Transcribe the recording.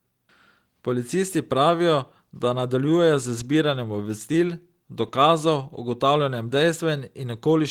Policisti pravijo, da nadaljujejo z zbiranjem obvestil, dokazov, ugotavljanjem dejstev in okoliščin